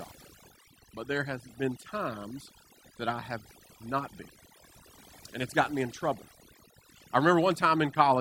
shopper. But there has been times that I have not been. And it's gotten me in trouble. I remember one time in college,